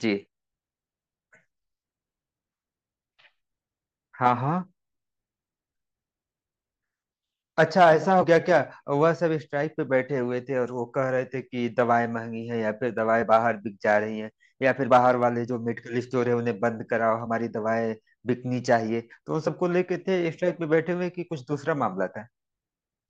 जी हाँ हाँ अच्छा ऐसा हो गया क्या वह सब स्ट्राइक पे बैठे हुए थे और वो कह रहे थे कि दवाएं महंगी हैं या फिर दवाएं बाहर बिक जा रही हैं या फिर बाहर वाले जो मेडिकल स्टोर है उन्हें बंद कराओ हमारी दवाएं बिकनी चाहिए तो उन सबको लेके थे स्ट्राइक पे बैठे हुए कि कुछ दूसरा मामला था